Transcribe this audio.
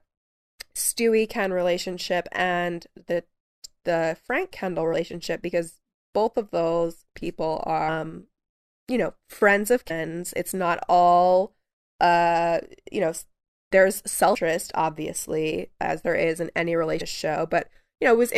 Stewie Ken relationship and the the Frank Kendall relationship because both of those people are um, you know, friends of Ken's. It's not all, uh, you know, there's self interest, obviously, as there is in any relationship this show. But, you know, it was